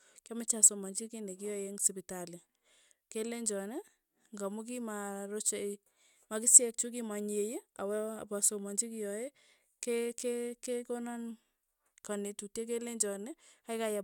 kyamache asomanchi kei nekiae eng' sipitali, kelenchoon ii, ng'amu kimaa roche makishek chuk kimanyie, ako pasomachi kiyoe, ke- ke- kekonaan kanetutik kelenjon, keikei